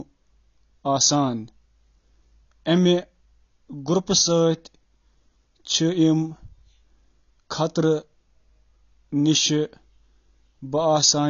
سمأجی مدد خوراک،